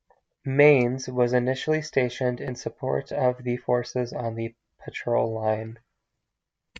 "Mainz" was initially stationed in support of the forces on the patrol line.